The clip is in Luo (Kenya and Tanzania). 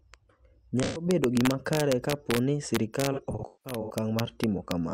bedo gima kare ka po ni sirkal ok okawo okang' mar timo kamano.